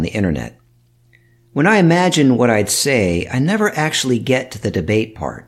the internet. When I imagine what I'd say, I never actually get to the debate part,